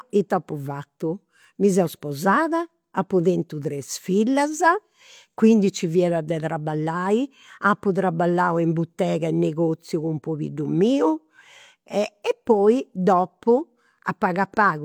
ita apu fatu, mi seu sposada, apu tentu tres fillas, quindi nci fiat de traballai, apu traballau in butega, in negoziu cun pobiddu miu. Poi dopu, a pagu a pagu,